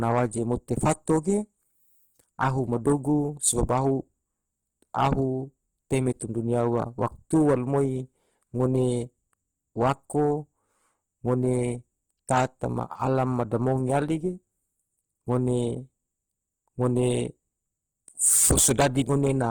waje mote fato ge ahu ma dogu so bahu ahu teme toma dunia ua, waktu almoi ngone wako ngone ta tama alam ma damong yali ge, ngone ngone fo so dadi ngone na